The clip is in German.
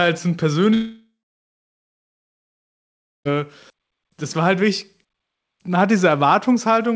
halt so ein persönliches äh, das war halt wirklich, man hat diese Erwartungshaltung,